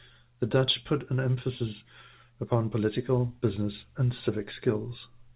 The Dutch put an emphasis upon political, business, and civic skills.